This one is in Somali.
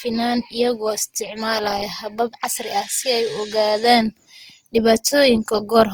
finan iyagoo isticmaalaya habab casri ah si ay u ogaadaan dhibaatooyinka goor